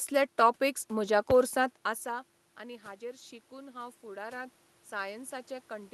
असले टॉपिक्स म्हज्या कॉर्सांत आसा आनी हाजेर शिकून हांव फुडारांत सायन्साचे कंटिन्यू